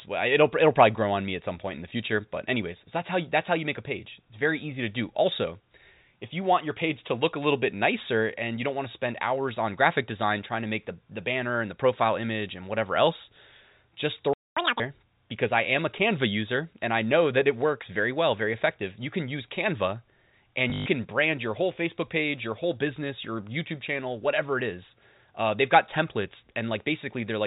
It'll it'll probably grow on me at some point in the future. But anyways, so that's how you, that's how you make a page. It's very easy to do. Also, if you want your page to look a little bit nicer and you don't want to spend hours on graphic design trying to make the, the banner and the profile image and whatever else, just throwing it out there because I am a Canva user and I know that it works very well, very effective. You can use Canva and you can brand your whole Facebook page, your whole business, your YouTube channel, whatever it is. Uh, they've got templates and like basically they're